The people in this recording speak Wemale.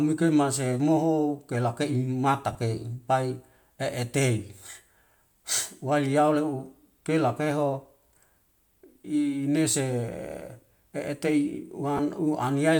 mase mo'o kela kei hiumata kei pai eeteni. wali yau leu kela keho inese etei uwan unaniyai